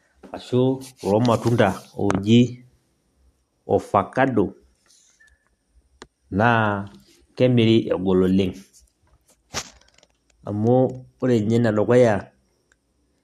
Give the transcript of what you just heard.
ashu kulo matunda oji ofakado, naa kemiri egol oleng. Amu ore nye enedukuya,